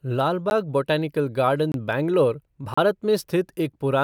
Lalbagh botanical garden Bangalore, Bharat में स्थित एक पुराना